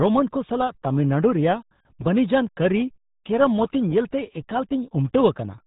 Roman ᱠᱚ ᱥᱟᱞᱟᱜ ᱛᱟᱹᱢᱤᱞᱱᱟᱹᱲᱩ ᱨᱮᱭᱟᱜ ᱵᱟᱹᱱᱤᱡᱟᱱ ᱠᱟᱹᱨᱤᱼᱠᱮᱨᱟᱢᱚᱛᱤ ᱧᱮᱞᱛᱮ ᱮᱠᱟᱞ ᱛᱮᱧ ᱩᱢᱴᱟᱹᱣ ᱟᱠᱟᱱᱟ ᱾